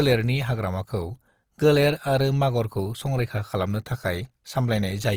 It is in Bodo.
हाग्रामाखौ गोलेर आरो मागरखौ संरैखा खालामनो थाखाय सामलायनाय